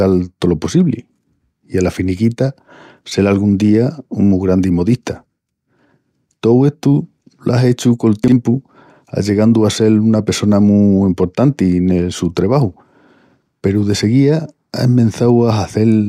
tolo possibli i ala finiquita sel angún día un mu grandi modista. Tou estu lo á hechu col tiempu, allegandu a sel una pessona mu emportanti nel su trebaju, peru desseguía á esmençau a hazel